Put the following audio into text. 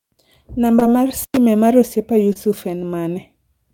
namba mar sime mar osiepa Yusuf en mane